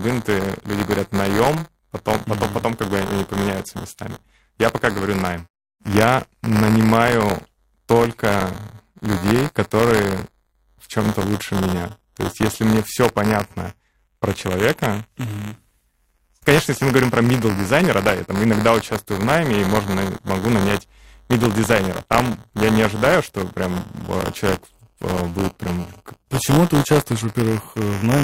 продвинутые люди говорят наем, потом, потом, mm-hmm. потом как бы они поменяются местами. Я пока говорю найм я нанимаю только людей, которые в чем-то лучше меня. То есть, если мне все понятно про человека, mm конечно, если мы говорим про middle дизайнера, да, я там иногда участвую в найме и можно могу нанять middle дизайнера. Там я не ожидаю, что прям э, человек э, будет прям... Почему ты участвуешь, во-первых, э, в найме